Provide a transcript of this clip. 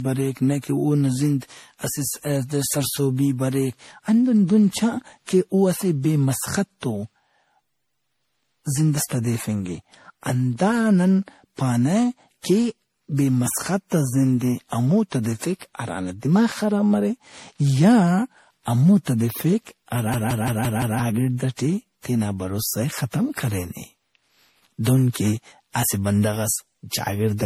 بریک نئے کہ اونا زند اسہ سر سہبی بریک ہندن دہن چا اواسہ بے مسختو زندئس تدیفنگ اے۔ ہندا نن پانہ کہ بے مسخت آ زندئے ہمو تدیفک ہرانا دماغ خراب مرے یا ہمو تدیفک ہراکہ چاگڑد ئٹے تینا بھروسہ ئے ختم کرینے۔ دہن کہ اسہ بندغس اسہ چاگڑد